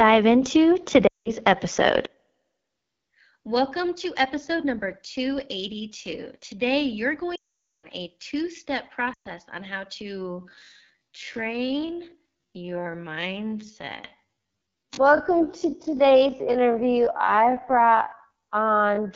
dive into today's episode. Welcome to episode number 282. Today, you're going a two step process on how to train your mindset. Welcome to today's interview. I've brought on